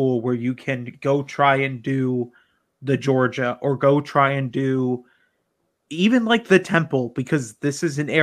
school where you can go try and do the Georgia or go try and do even like the temple because this is an